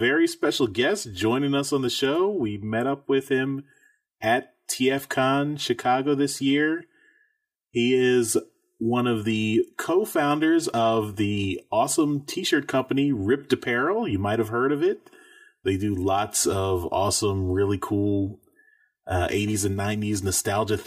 very special guest joining us on the show. We met up with him at TFCon Chicago this year. He is one of the co-founders of the awesome t-shirt company RIPT Apparel. You might have heard of it. They do lots of awesome, really cool uh, 80s and 90s nostalgia